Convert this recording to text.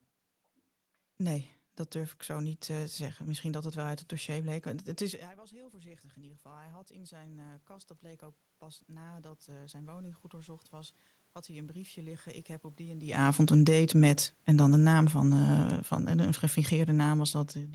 Nee, dat durf ik zo niet eh, te zeggen. Misschien dat het wel uit het dossier bleek. Het is, hij was heel voorzichtig in ieder geval. Hij had in zijn eh, kast, dat bleek ook pas nadat eh, zijn woning goed doorzocht was, had hij een briefje liggen. Ik heb op die en die avond een date met. En dan de naam van, van een gefingeerde naam was dat die